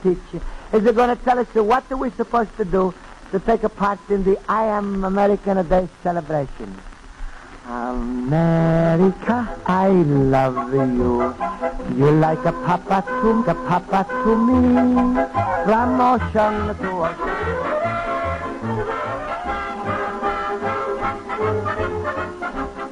teacher, is going to tell us what are we supposed to do to take a part in the I Am American Day celebration. America, I love you. You're like a papa to me, from ocean to ocean.